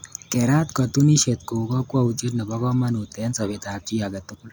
Kerat katunisyet ko kokwoutiet nebo komonut eng sobeetab chi age tugul.